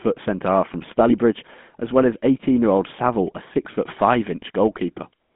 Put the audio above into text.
foot centre half from Stalybridge, as well as 18 year old Saville, a six foot five inch goalkeeper.